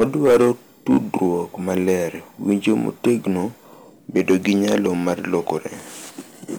Odwaro tudruok maler, winjo motegno, bedo gi nyalo mar lokore,